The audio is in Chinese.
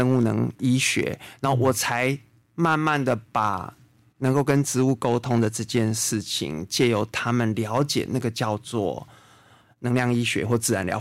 生物能医学，然后我才慢慢的把能够跟植物沟通的这件事情，借由他们了解那个叫做能量医学或自然疗